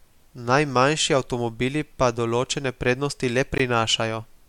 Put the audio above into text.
Najmanjši avtomobili pa določene prednosti le prinašajo.